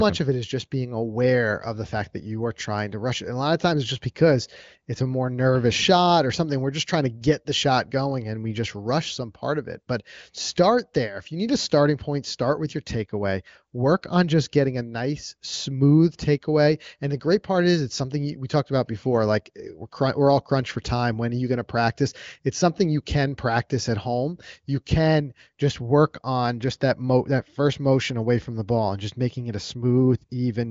much on. of it is just being aware of the fact that you are trying to rush it, and a lot of times it's just because it's a more nervous shot or something. We're just trying to get the shot going, and we just rush some part of it. But start there. If you need a starting point, start with your takeaway. Work on just getting a nice, smooth takeaway. And the great part is, it's something we talked about before. Like eh, we're cr- we're all crunched for time. When are you going to practice? It's something you can practice at home. You can just work on just that that mo that first motion away from the ball and just making it a smooth, even